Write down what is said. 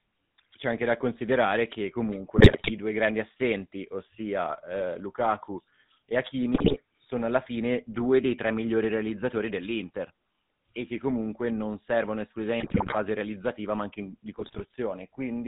C'è anche da considerare che comunque i due grandi assenti, ossia eh, Lukaku e Hakimi, sono alla fine due dei tre migliori realizzatori dell'Inter e che comunque non servono esclusivamente in fase realizzativa ma anche in, di costruzione. Quindi